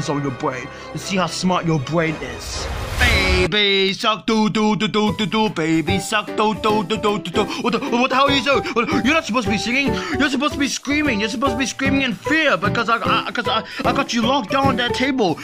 on your brain to see how smart your brain is. Bam! baby shark do do do do do do baby shark do do do do do do what the, what the hell are you doing? You're not supposed to be singing. You're supposed to be screaming. You're supposed to be screaming in fear because I because I, I, I, got you locked down on that table.